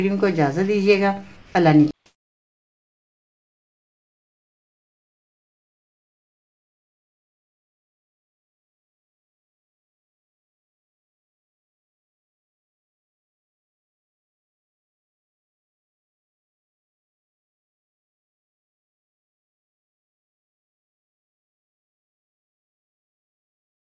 prim को इजाज़त दीजिएगा अल्लाह